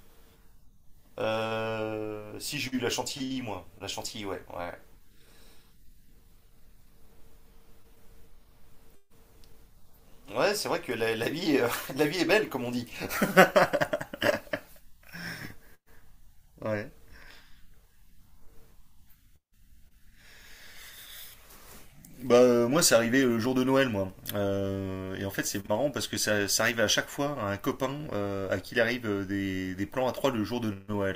Euh, si j'ai eu la chantilly, moi. La chantilly, ouais. Ouais, ouais c'est vrai que la, la vie, euh, la vie est belle, comme on dit. Ouais. Bah, euh, moi, c'est arrivé le jour de Noël, moi. Euh, et en fait, c'est marrant parce que ça, ça arrive à chaque fois à un copain euh, à qui il arrive euh, des, des plans à trois le jour de Noël.